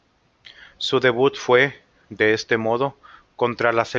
Su debut fue, de este modo, contra la